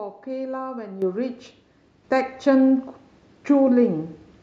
for Kayla when you reach Thekchen Choling